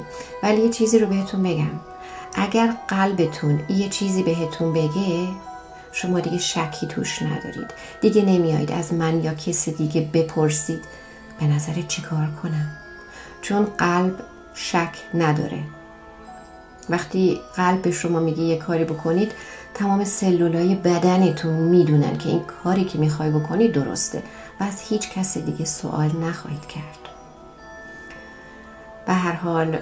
ولی یه چیزی رو بهتون بگم اگر قلبتون یه چیزی بهتون بگه شما دیگه شکی توش ندارید دیگه نمیایید از من یا کسی دیگه بپرسید به نظر چیکار کنم چون قلب شک نداره وقتی قلب به شما میگه یه کاری بکنید تمام سلولای بدنتون میدونن که این کاری که میخوای بکنی درسته و از هیچ کس دیگه سوال نخواهید کرد به هر حال